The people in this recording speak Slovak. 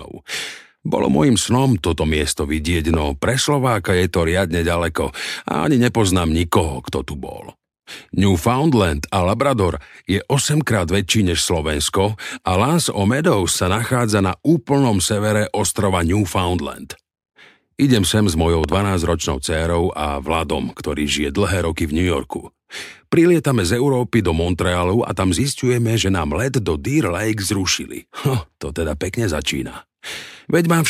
Bolo môjim snom toto miesto vidieť, no pre Slováka je to riadne ďaleko a ani nepoznám nikoho, kto tu bol. Newfoundland a Labrador je 8 krát väčší než Slovensko a Lance O'Meadows sa nachádza na úplnom severe ostrova Newfoundland – Idem sem s mojou 12-ročnou dcérou a Vladom, ktorý žije dlhé roky v New Yorku. Prilietame z Európy do Montrealu a tam zistujeme, že nám let do Deer Lake zrušili. Ho, to teda pekne začína. Veď mám